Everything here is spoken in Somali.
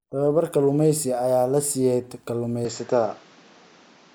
Tababar kalluumaysi ayaa la siiyay kalluumaysatada.